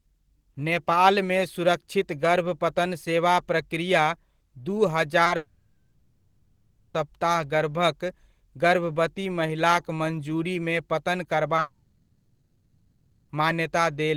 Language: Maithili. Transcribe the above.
नेपालमे सुरक्षित गर्भपतन सेवा प्रक्रिया दू हजार सप्ताह गर्भक गर्भवती महिलाक मञ्जुरीमे पतन करबाक मान्यता देल